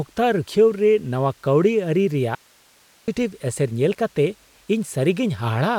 ᱵᱷᱚᱠᱛᱟ ᱨᱩᱠᱷᱟᱹᱭᱟᱹᱣ ᱨᱮ ᱱᱟᱶᱟ ᱠᱟᱹᱣᱰᱤ ᱟᱹᱨᱤᱠᱚ ᱨᱮᱭᱟᱜ ᱯᱚᱡᱤᱴᱤᱵᱷ ᱮᱥᱮᱨ ᱧᱮᱞ ᱠᱟᱛᱮ ᱤᱧ ᱥᱟᱹᱨᱤᱜᱮᱧ ᱦᱟᱦᱟᱲᱟᱜ